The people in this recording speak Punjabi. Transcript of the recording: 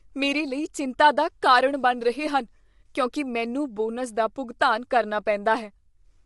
ਮੇਰੇ ਲਈ ਚਿੰਤਾ ਦਾ ਕਾਰਨ ਬਣ ਰਹੇ ਹਨ, ਕਿਉਂਕਿ ਮੈਨੂੰ ਬੋਨਸ ਦਾ ਭੁਗਤਾਨ ਕਰਨਾ ਪੈਂਦਾ ਹੈ।